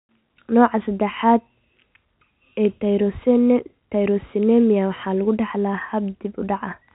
Nooca sedax aad ee Tyrosinemia waxaa lagu dhaxlaa hab dib u dhac ah.